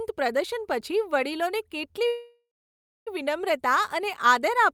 પ્રદર્શન પછી વડીલોને કેટલી વિનમ્રતા અને આદર